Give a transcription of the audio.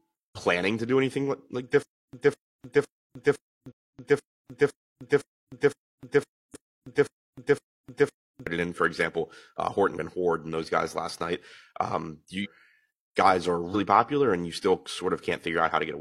planning to do anything like differently. confident in. For example, uh, Horton and Horde and those guys last night. Um, you, guys are really popular and you still sort of can't figure out how to get